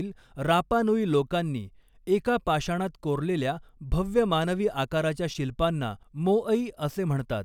रापा नुई लोकांनी एका पाषाणात कोरलेल्या भव्य मानवी आकाराच्या शिल्पांना मोअई असे म्हणतात.